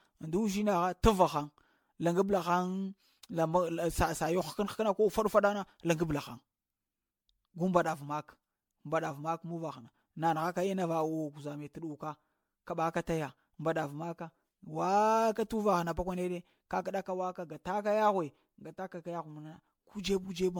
ndu uzhinaha t'ghva haŋ laŋab la haŋ sa sa ew ko həkəna ko ufaɗa na laŋgabla haŋ gu mbaɗav mak, mbaɗav mak muvagh na naəgh ka ina va kuzame t'ɗuka, kaɓa ka taya mbaɗav maka, waka t'uvagh na pakwaneɗe kakaɗa ka wata gataka yaghwe, gataka yaghwe məna, gu dzebu dzebagh